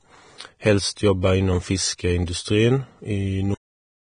Helst jobbe innom fiskeindustrien i